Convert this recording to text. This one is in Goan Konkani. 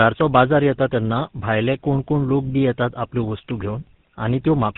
शुक्रारचो बाजार येता तेन्ना भायले कोणकोण लोकबी येतात आपल्यो वस्तू घेवन, आनी त्यो म्हापश्यां